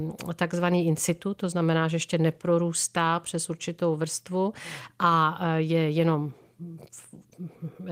e, takzvaný in situ, to znamená, že ještě neprorůstá přes určitou vrstvu a je jenom